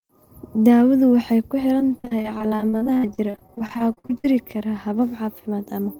Daawadu waxay ku xidhan tahay calaamadaha jira waxaana ku jiri kara habab caafimaad ama